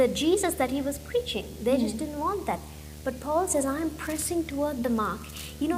the Jesus that he was preaching, they mm. just didn't want that. But Paul says, I am pressing toward the mark. You know,